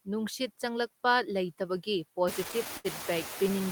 ꯅꯨꯡꯁꯤꯠ ꯆꯪꯂꯛꯄ ꯂꯩꯇꯕꯒꯤ ꯄꯣꯖꯤꯇꯤꯚ ꯐꯤꯗꯕꯦꯛ